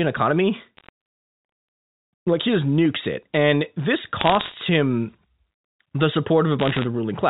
economy. Like he just nukes it, and this costs him the support of a bunch of the ruling